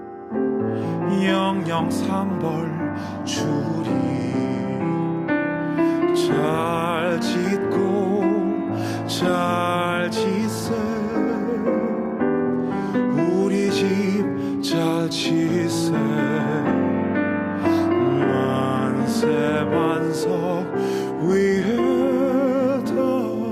십자치세 만세 반석 위에다